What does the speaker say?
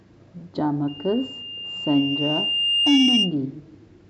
Jamarcus Sandra and Mandy